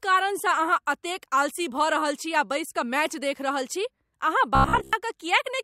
कारणसँ अहाँ एतेक आलसी भऽ रहल छी आ बैसि कऽ मैच देखि रहल छी? अहाँ बाहर जा कऽ किएक ने